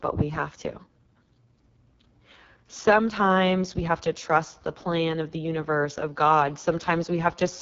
but we have to. Sometimes we have to trust the plan of the universe, of God. Sometimes we have to